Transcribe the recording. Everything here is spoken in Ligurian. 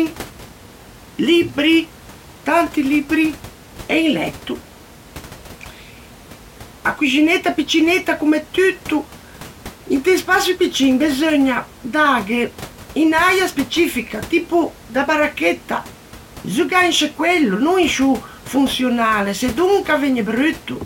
libbri, tanti libbri, e un letto; a coxinetta piccinetta comme tutto. Int'un spaçio piccin beseugna dâghe unn'äia specifica, tipo da baracchetta, zugâ in sce quello, no in sciô fonçionale, sedonca vëgne brutto.